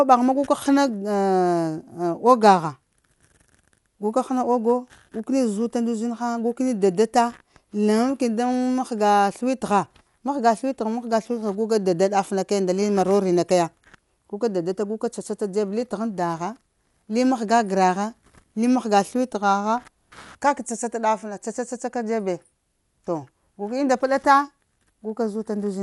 koboha ma nagumaka ghana ogaha guka ghanata ogowo gukani zuta nda uzinaha gukani dadata langabkan i da mahga thiwitaha mahga thiwita ha mahga thiwitaha gulda dadata daffana kaya ndaly marori kaya guka dadata guka chacata jebba li tahang daha li mahga garaha hi mahga thiwitaha kakah chacata daffana chacaka jebbe toh endda pata zukani